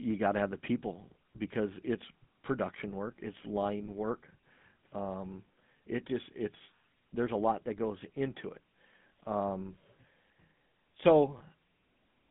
you got to have the people because it's production work, it's line work. Um, it just it's there's a lot that goes into it. Um, so